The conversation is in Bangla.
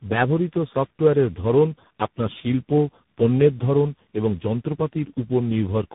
ব্যবহৃত সফটওয়্যারের ধরন আপনার শিল্প, পণ্যের ধরন এবং যন্ত্রপাতির উপর নির্ভর